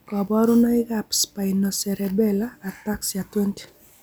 kabarunoikab Spinocerebellar ataxia 20?